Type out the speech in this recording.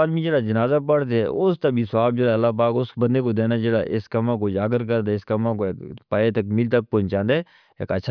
آدمی جنادہ پڑھ دے وہ اس تاں بھی سواب جناب اللہ پاک اس بندے کو دینا جنہاں اس کاموں کو جاہر کر دے اس کاموں کو پائے تک ملتا پہنچاندے۔ ایک اچھا